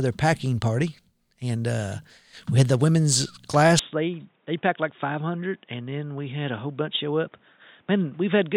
packing party, and uh, we had the women's class. They they packed like 500, and then we had a whole bunch show up. Man, we've had